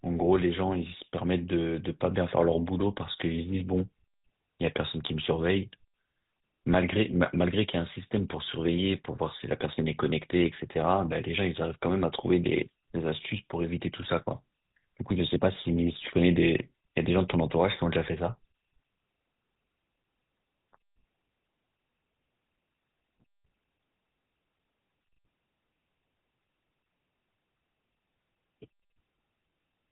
en gros, les gens, ils se permettent de, de pas bien faire leur boulot parce qu'ils se disent, bon, Il n'y a personne qui me surveille. Malgré, ma- malgré qu'il y ait un système pour surveiller, pour voir si la personne est connectée, etc., ben, les gens, ils arrivent quand même à trouver des, des astuces pour éviter tout ça, quoi. Du coup, je sais pas si, si tu connais des, il y a des gens de ton entourage qui ont déjà fait ça.